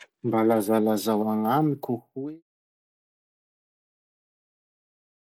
Mba lazalazao agnamiko hoe gny Saodita?